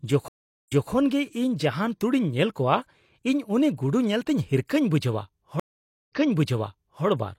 ᱡᱚᱠᱷᱚᱱ ᱜᱮ ᱤᱧ ᱡᱟᱦᱟᱱ ᱛᱩᱲᱤᱧ ᱧᱮᱞ ᱠᱚᱣᱟ, ᱤᱧ ᱩᱱᱤ ᱜᱩᱰᱩ ᱧᱮᱞᱛᱮ ᱦᱤᱨᱠᱟᱹᱧ ᱵᱩᱡᱷᱟᱹᱣᱟ ᱾ (ᱦᱚᱲ ᱒)